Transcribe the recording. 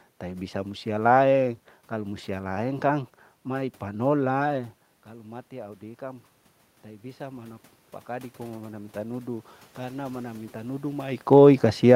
tai bisa musia laeng, kalu musia laeng kang maeng panolae, kalu mati audikam tai bisa manu pakadiko, mana mi tae nudu, karna mana mi tae nudu mae koi kasiang,